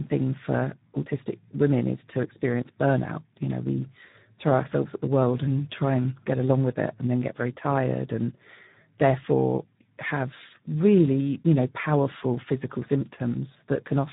thing for autistic women is to experience burnout. You know, we throw ourselves at the world and try and get along with it and then get very tired and therefore have really, you know, powerful physical symptoms that can